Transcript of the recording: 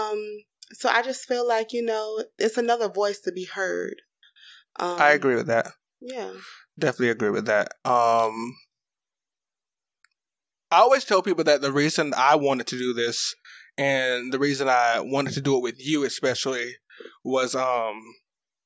Um so I just feel like, you know, it's another voice to be heard. Um, I agree with that. Yeah. Definitely agree with that. Um, I always tell people that the reason I wanted to do this and the reason I wanted to do it with you especially was um